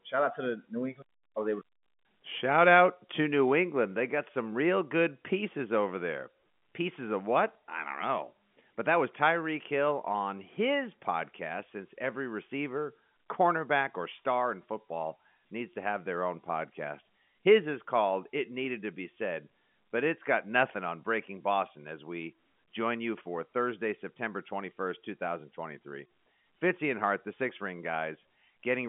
shout out to the New England. I was able. To- shout out to New England. They got some real good pieces over there. Pieces of what? I don't know. But that was Tyreek Hill on his podcast. Since every receiver, cornerback, or star in football needs to have their own podcast. His is called It Needed to Be Said, but it's got nothing on Breaking Boston as we join you for Thursday, September 21st, 2023. Fitzy and Hart, the six ring guys, getting